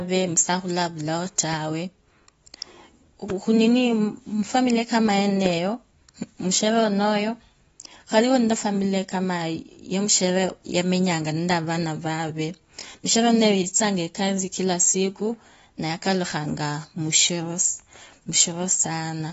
yave, musakhulu avulaa tawe khunini mmh, mufamila kama yeneyo, mushere wenayo, khwalo nende familia kama ye. Yamushere yamenyanga nende avano ave. Omushere wenoyo, yatsisanga ekasi kila siku, nayalukhanga mushiro sana